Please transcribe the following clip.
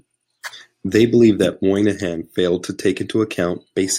They believe that Moynihan failed to take into account basic